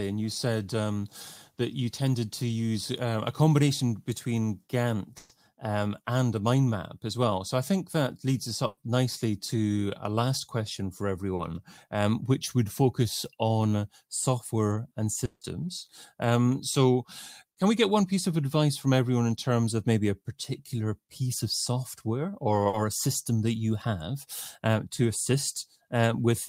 and you said um, that you tended to use uh, a combination between Gantt um, and a mind map as well. So I think that leads us up nicely to a last question for everyone, um, which would focus on software and systems. Um, so can we get one piece of advice from everyone in terms of maybe a particular piece of software or, or a system that you have uh, to assist uh, with